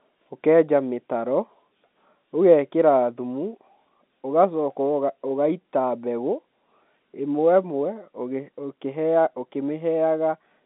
Ũkenja mĩtaro, ũgekĩra thumu, ũgacoka ũgaita mbegũ ĩmwe ĩmwe ũkĩmĩheaga